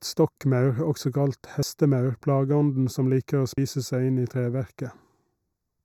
stokkmaur, også kalt hestemaur, plageånden som liker å spise seg inn i treverket?